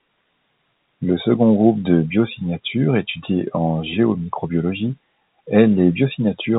Le second groupe de biosignatures étudié en géomicrobiologie est les biosignatures